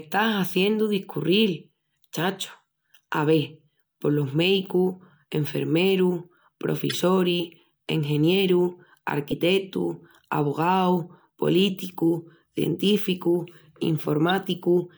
m'estás hziendu discurril, chacho! Ave, pos los méicus, enfermerus, profissoris, engenierus, arquitetus, avogaus, políticus, científicus, informáticus,